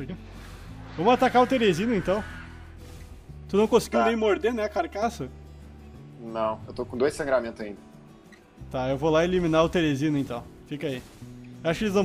aqui. Vamos atacar o Teresino então. Tu não conseguiu tá. nem morder, né, a carcaça? Não, eu tô com dois sangramentos ainda. Tá, eu vou lá eliminar o Teresino então. Fica aí. acho que eles não